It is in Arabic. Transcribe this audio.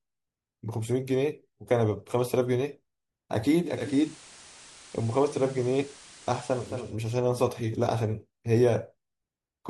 ب 500 جنيه وكنبة ب 5000 جنيه أكيد أكيد أكيد أم 5000 جنيه أحسن مش عشان أنا سطحي لا عشان هي